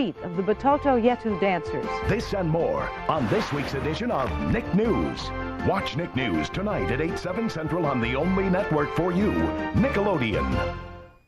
beat of the Batoto Yetu dancers. This and more on this week's edition of Nick News. Watch Nick News tonight at 8, 7 central on the only network for you, Nickelodeon.